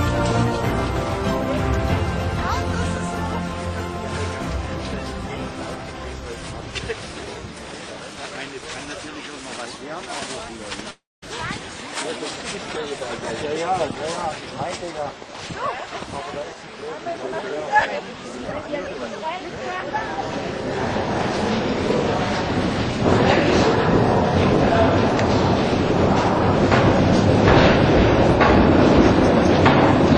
Ja, ja, ja, ja, ich meinte ja. Aber da ist